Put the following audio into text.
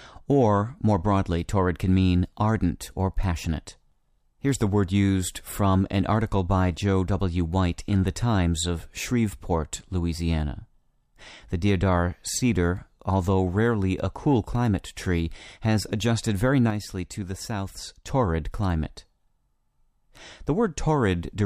or, more broadly, torrid can mean ardent or passionate. Here's the word used from an article by Joe W. White in the Times of Shreveport, Louisiana. The deodar cedar, although rarely a cool climate tree, has adjusted very nicely to the South's torrid climate. The word torrid